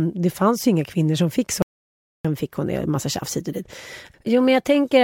det fanns ju inga kvinnor som fick såna sen fick hon det, en massa tjafs hit och dit. Jo men jag tänker